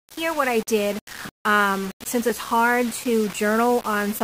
here what I did, um, since it's hard to journal on